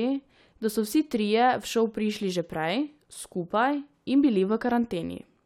da so vsi trije v šov prišli že prej, skupaj, in bili v karanteni.